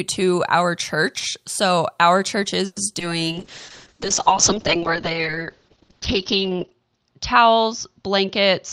to our church. So our church is doing this awesome thing where they're taking towels, blankets,